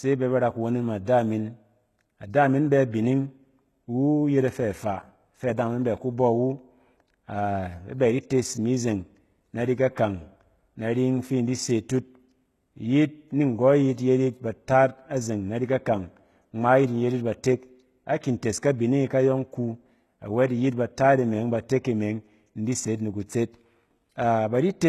se ba bɛ bar a kuweneng ma da min. Adamin bɛ abining iwu yet afɛ afaa fɛ adamin bɛ ka bↄ wu a-abɛ di tes imi zeng nari kakang naring fi in di se atut. Iyit ni nggↄ yit yet yit ba taat azeng nai kakang, ngma yit in yet yit batek. A kin tes kabining e kayↄng ku, awɛt iyit bataat e meng batek e meng in di se yit ni kutset. A-badi